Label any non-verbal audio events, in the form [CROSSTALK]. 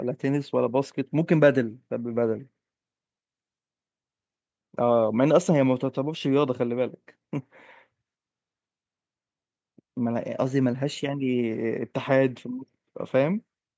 لا تنس ولا باسكت ممكن بدل بحب بدل اه مع ان اصلا هي ما تعتبرش رياضه خلي بالك [LAUGHS] ما أنا- قصدي ملهاش يعني اتحاد في مصر فاهم